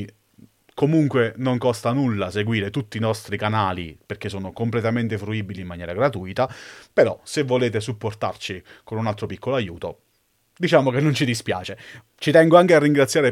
Comunque non costa nulla seguire tutti i nostri canali perché sono completamente fruibili in maniera gratuita, però se volete supportarci con un altro piccolo aiuto, diciamo che non ci dispiace. Ci tengo anche a ringraziare